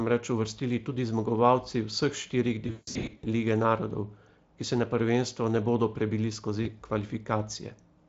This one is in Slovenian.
namreč uvrstili tudi zmagovalci vseh štirih divizij Lige narodov, ki se na prvenstvo ne bodo prebili skozi kvalifikacije.